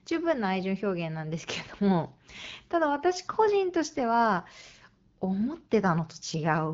十分な愛情表現なんですけどもただ私個人としては思ってたのと違